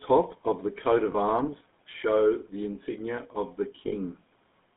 top of the coat of arms show the insignia of the King.